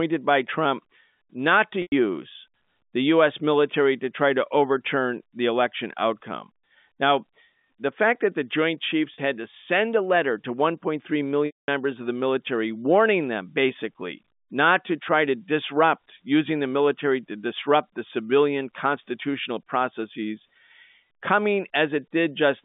by Trump not to use the U.S. military to try to overturn the election outcome. Now, the fact that the Joint Chiefs had to send a letter to 1.3 million members of the military warning them, basically, not to try to disrupt, using the military to disrupt the civilian constitutional processes, coming as it did just